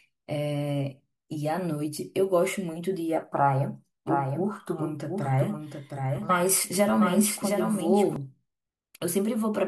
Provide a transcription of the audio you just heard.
É, E à noite, eu gosto muito de ir à praia. Eu curto muito a praia. Mas, geralmente, quando eu vou, eu sempre vou para